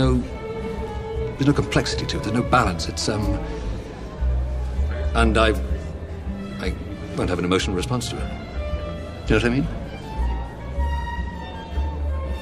no, there's no complexity to it. There's no balance. It's um, and I, I won't have an emotional response to it. Do you know what I